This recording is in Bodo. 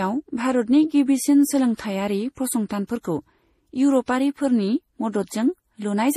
भारतनि गिबिसिन सोलोंथाइयारि फसंथानफोरखौ इउर'पारिफोरनि मददजों लुनाय